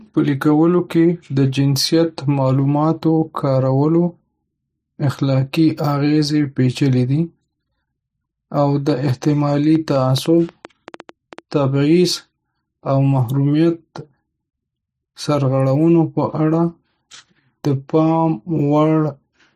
پلي کولو کې د جنسیت معلوماتو کارولو اخلاقي اغیزې پیچلې دي او د احتمالي تعصب، تبعیض، او محرمیت سرغړونو په اړه د پام وړ